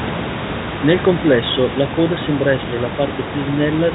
Nel complesso, la coda sembra essere la parte più snella